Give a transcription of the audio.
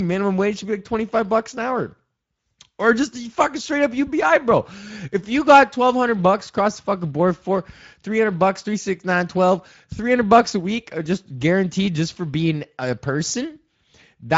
minimum wage should be like 25 bucks an hour or just fucking straight up UBI, bro. If you got twelve hundred bucks across the fucking board for three hundred bucks, three six nine twelve, three hundred bucks a week, uh, just guaranteed, just for being a person, that